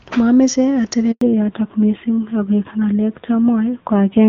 momeche atelele yotok missing akoek ngalek chomwoei ko akenge